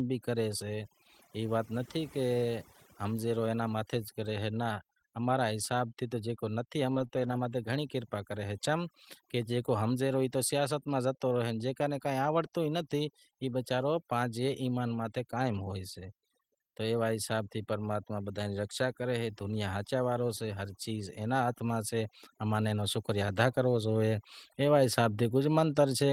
بھی کرسے، ای وات نتھی کہ جو ہمزے اینا متھے کرے ناں ہمزے ایئاں ماتھے ناں کرے، امارے حساب سیں جیکو نتھی ہمزتو اوئے ماتھے گھنڑی کرپا کرے، چم کہ جیکو ہمزتو اے او سیاست میں زاوتو رہے باقی زکو ہمزتو نتھی او وچارو پانجے ایمان ماتھے قائم ہوئیسے ایوا حساب سیں پرماتما بدہاں ری رکشا کرے ہر چیز اونے ہاتھ میں سے امیں اوئے رو شکر ادا کرنڑو